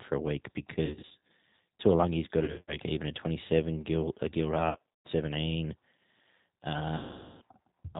for a week because Tuolungi's got a break even at 27, Gil uh, Gilhart 17. Um, I